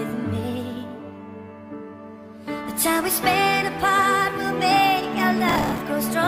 me The time we spent apart